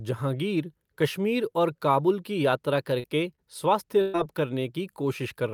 जहांगीर कश्मीर और काबुल की यात्रा करके स्वास्थ्य लाभ करने की कोशिश कर